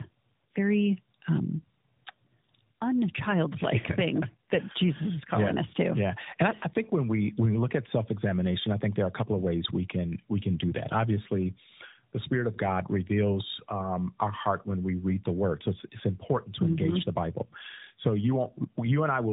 very um, unchildlike thing that Jesus is calling yeah, us to. Yeah, and I, I, think when we when we look at self examination, I think there are a couple of ways we can we can do that. Obviously, the Spirit of God reveals um, our heart when we read the Word, so it's, it's important to mm-hmm. engage the Bible. So you won't you and I will